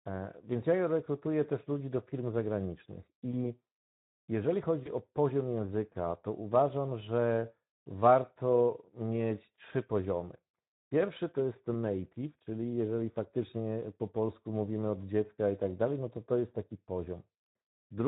E, więc ja rekrutuję też ludzi do firm zagranicznych i jeżeli chodzi o poziom języka, to uważam, że warto mieć trzy poziomy. Pierwszy to jest native, czyli jeżeli faktycznie po polsku mówimy od dziecka i tak dalej, no to to jest taki poziom.